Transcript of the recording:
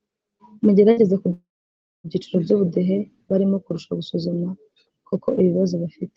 mugerageze byiciro by’Ubudehe barimo kurusha gusuzuma koko ibibazo bafite